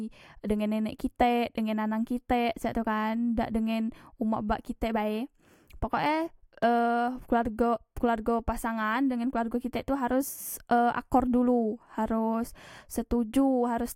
dengan nenek kitek dengan anang kitek cak tu kan dak dengen umak bak kitek bae pokok e e keluargo keluargo pasangan ngen keluargo kitek tu harus e akor dulu haros setuju haros